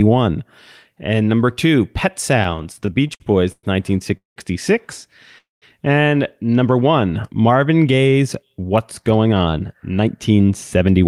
And number two, Pet Sounds, The Beach Boys, 1966. And number one, Marvin Gaye's What's Going On, 1971.